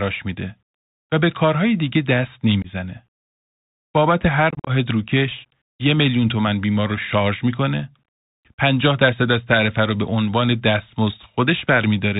تراش میده و به کارهای دیگه دست نمیزنه بابت هر واحد روکش یه میلیون تومن بیمار رو شارژ میکنه 50 درصد از تعرفه رو به عنوان دستمزد خودش برمیداره